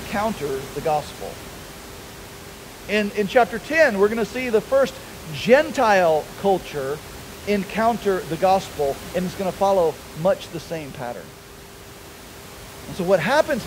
encounter the gospel. In, in chapter 10, we're going to see the first Gentile culture encounter the gospel, and it's going to follow much the same pattern. And so, what happens